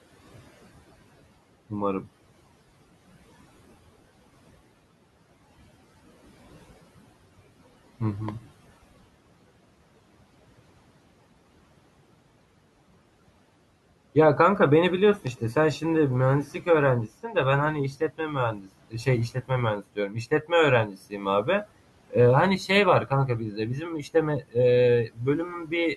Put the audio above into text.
Umarım. Hı hı. Ya kanka beni biliyorsun işte sen şimdi mühendislik öğrencisin de ben hani işletme mühendis şey işletme mühendisi diyorum işletme öğrencisiyim abi. Ee, hani şey var kanka bizde bizim işte me- e, bölümün bir